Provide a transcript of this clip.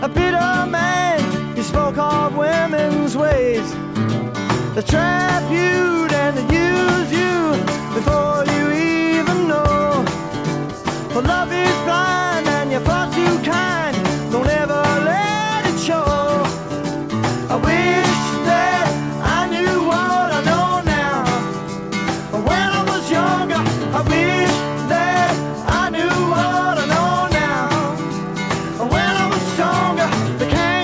so-called women's ways. the trap you and they use you before you even know. For love is blind and you're far too kind. Don't ever let it show. I wish.